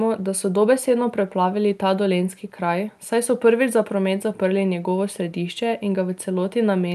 da so dobesedno preplavili ta dolenjski kraj, saj so prvič za promet zaprli njegovo središče in ga v celoti